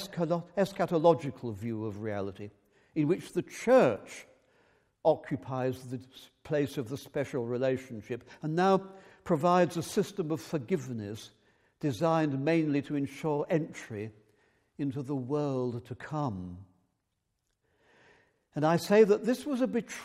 eschatological view of reality, in which the church occupies the place of the special relationship and now provides a system of forgiveness designed mainly to ensure entry into the world to come. And I say that this was a